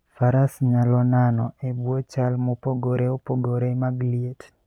Faras nyalo nano e bwo chal mopogore opogore mag liet.